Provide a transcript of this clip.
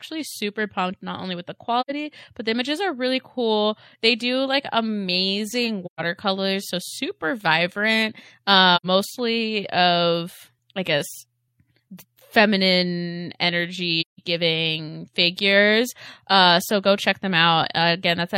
actually super pumped not only with the quality, but the images are really cool. They do like amazing watercolors, so super vibrant, uh, mostly of I guess feminine energy giving figures. Uh, so go check them out. Uh, again, that's